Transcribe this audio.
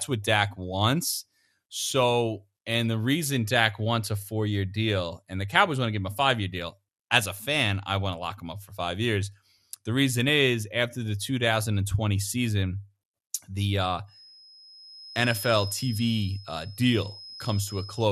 what Dak wants. So and the reason Dak wants a four year deal and the Cowboys want to give him a five year deal, as a fan, I want to lock him up for five years. The reason is after the 2020 season, the uh, NFL TV uh, deal comes to a close.